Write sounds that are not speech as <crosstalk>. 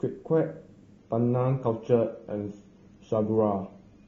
Sunquick Penang Culture and <unintelligible> Subaru